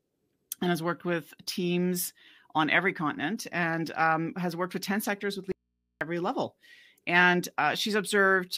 and has worked with teams on every continent and um, has worked with 10 sectors with every level. And uh, she's observed,